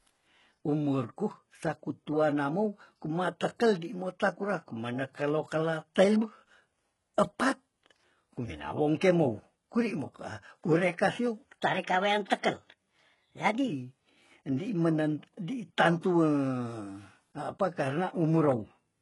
Umurku saku tua namou kumat tekel dimota kura kumanekelo kela telbu epat umina wong kemou kuri mok ah urek kasiu tarek kawean tekel jadi ndi menen ndi tantu apa karna umurou, itu.